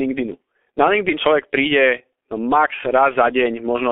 LinkedInu. Na LinkedIn človek príde no max raz za deň, možno